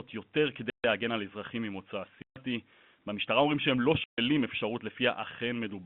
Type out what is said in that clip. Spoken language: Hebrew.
יותר כדי להגן על אזרחים ממוצא אסיאתי. במשטרה אומרים שהם לא שוללים אפשרות לפיה אכן מדובר